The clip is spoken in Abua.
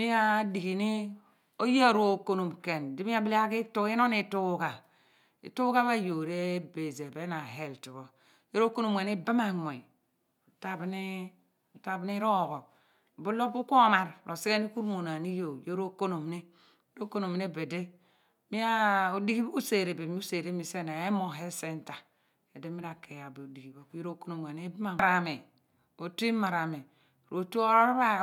mia adighi ni oye arokonom khen di mi abile ghi inon iitugha iitugha. pha ayoor ebaze ephen aheaith pho yoor ro konom ghan ibam anmuuny taphni rogho bulo pirikuo maar ro sighe ni ku ru mo naan iyoor yoor ro konom ni rokonom ni bidi mien odighi pho usere pho imi ubere imi sien imoh healyh centre ku idi ra ki gha bo odighi pho ku yoor rokonam ghanitam anmuuny pha mi otu imarami ro tu